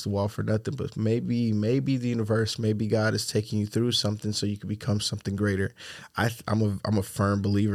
the wall for nothing but maybe maybe the universe maybe god is taking you through something so you can become something greater i i'm a i'm a firm believer